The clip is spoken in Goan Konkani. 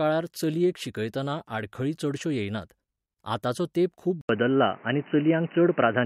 काळार चलयेक शिकयतना आडखळी चडश्यो येयनात. आतांचो तेंप खूब बदल्ला आनी चलयांक चड प्राधान्य